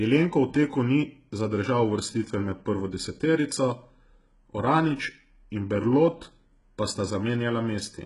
Jelenko v teku ni zadržal uvrstitve med prvo deseterico, Oranič in Berlot pa sta zamenjala mesti.